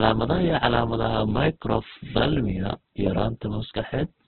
calaamadaha iyo calaamadaha Microphthalmia yaraanta maskaxeed?